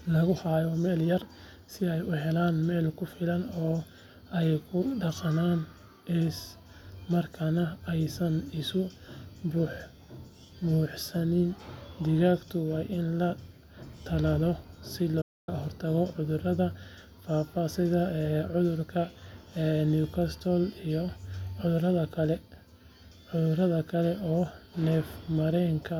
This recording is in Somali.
lagu hayo meel yar si ay u helaan meel ku filan oo ay ku dhaqaaqaan islamarkaana aysan isu buuxsamindigaagga waa in la tallaalaa si hortago cudurrada faafa sida cudurka newcastle iyo cudurada kale ee neefmareenkawaxaa